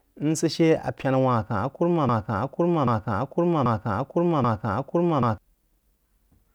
nsid she apyeni wah a kah i kurumam